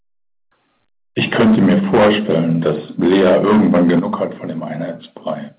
Ich könnte mir vorstellen, dass Lea irgendwann genug hat von dem Einheitsbrei.